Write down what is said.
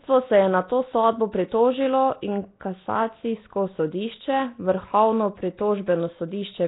se je na to sodbo pritožilo in kasacijsko sodišče, vrhovno pritožbeno sodišče